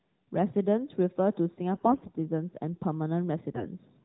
residents refer to Singapore citizens and permanent residents